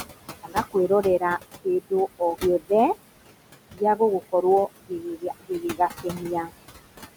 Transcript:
kana kũĩrorera kĩndũ o gĩothe gĩagũgũkorwo gĩgĩgakenia.